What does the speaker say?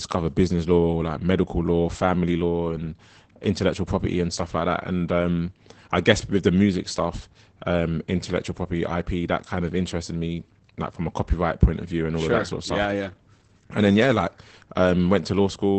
discover business law, like medical law, family law, and intellectual property and stuff like that. And um, I guess with the music stuff, um, intellectual property, IP, that kind of interested me like from a copyright point of view and all sure. of that sort of stuff. Yeah, yeah. And then yeah, like um, went to law school,